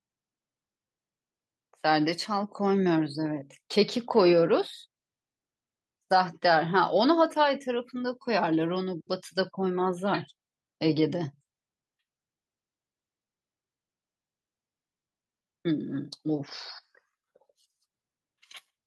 Zerdeçal koymuyoruz evet. Kekik koyuyoruz. Zahter. Ha, onu Hatay tarafında koyarlar. Onu batıda koymazlar. Ege'de. Hı hı. Of